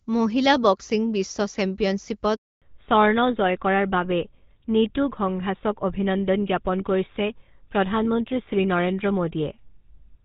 মহিলা বক্সিং বিশ্ব চেম্পিয়নশ্বিপ ত স্বৰ্ণ জয় কৰাৰ বাবে নিতু ঘংঘাছক অভিনন্দন জ্ঞাপন কৰিছে প্ৰধানমন্ত্ৰী শ্ৰী নৰেন্দ্ৰ মোদীয়ে।